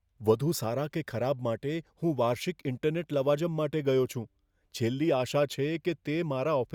વધુ સારા કે ખરાબ માટે, હું વાર્ષિક ઇન્ટરનેટ લવાજમ માટે ગયો છું, છેલ્લી આશા છે કે તે મારા